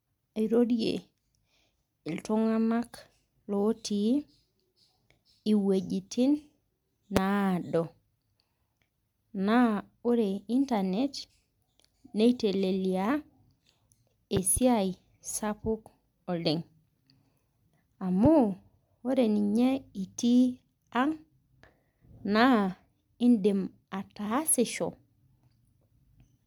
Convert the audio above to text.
airorie ltunganak lotii iwuejitin naado na ore[cs[ internet nitelelia Oleng anu ore nye itii ang na indim ataasisho